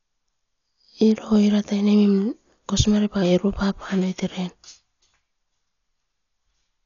iro aine pat kosi mare panoit era eru papa noit,